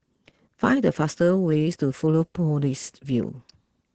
find the fastest way to Fusionopolis View